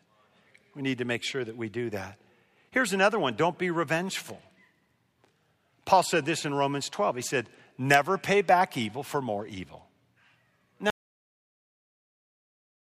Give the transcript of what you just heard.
We need to make sure that we do that. Here's another one don't be revengeful. Paul said this in Romans 12. He said, Never pay back evil for more evil. Never.